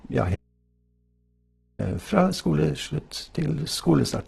Ja, hele fra skoleslutt til skolestart